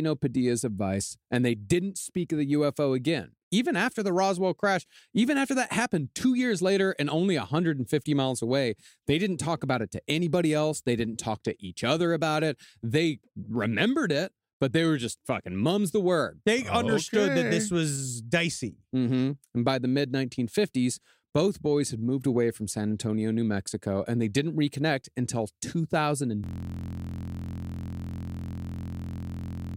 Padilla's advice and they didn't speak of the UFO again. Even after the Roswell crash, even after that happened two years later and only 150 miles away, they didn't talk about it to anybody else. They didn't talk to each other about it. They remembered it, but they were just fucking mum's the word. They understood okay. that this was dicey. Mm-hmm. And by the mid 1950s, both boys had moved away from San Antonio, New Mexico, and they didn't reconnect until 2002.